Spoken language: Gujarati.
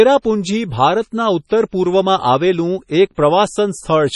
ચેરાપુંજી ભારતના ઉત્તર પૂર્વમાં આવેલું એક પ્રવાસન સ્થળ